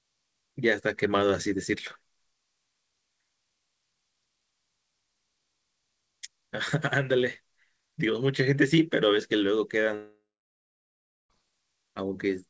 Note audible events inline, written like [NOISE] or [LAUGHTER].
Ya está quemado, así decirlo. [LAUGHS] Ándale. Digo, mucha gente sí, pero ves que luego quedan Aunque